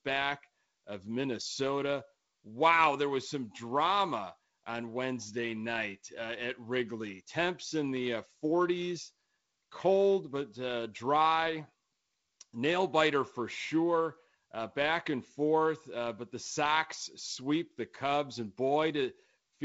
back of Minnesota. Wow, there was some drama on Wednesday night uh, at Wrigley. Temps in the uh, 40s, cold but uh, dry. Nail biter for sure. Uh, back and forth, uh, but the Sox sweep the Cubs, and boy, it